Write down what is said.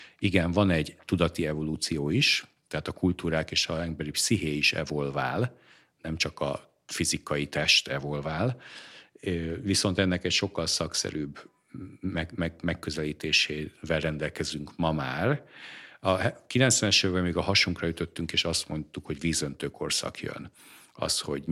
igen, van egy tudati evolúció is, tehát a kultúrák és a emberi psziché is evolvál, nem csak a fizikai test evolvál, viszont ennek egy sokkal szakszerűbb meg, meg, megközelítésével rendelkezünk ma már. A 90-es években még a hasunkra ütöttünk, és azt mondtuk, hogy vízöntő korszak jön. Az, hogy